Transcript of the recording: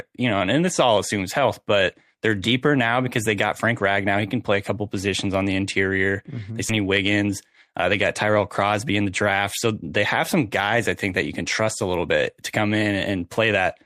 you know, and, and this all assumes health, but they're deeper now because they got Frank Now He can play a couple positions on the interior. Mm-hmm. They Kenny Wiggins. Uh, they got Tyrell Crosby in the draft. So they have some guys I think that you can trust a little bit to come in and play that